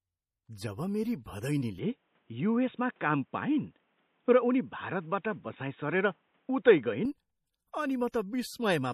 जब मेरी भदैनीले युएसमा काम पाइन् र उनी भारतबाट बसाइँ सरेर उतै गइन् अनि म त विस्मयमा